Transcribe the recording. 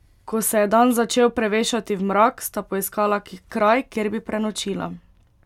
Ko se je dan začel prevešati v mrak, sta poiskala kraj, kjer bi prenočila.